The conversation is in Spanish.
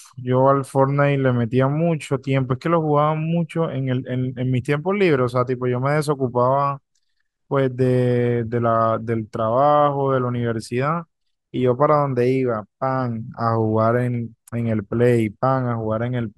yo al Fortnite le metía mucho tiempo, es que lo jugaba mucho en el, en, en mis tiempos libres, o sea, tipo, yo me desocupaba pues de, de la, del trabajo, de la universidad, y yo para donde iba, pan, a jugar en, en el Play, pan, a jugar en el,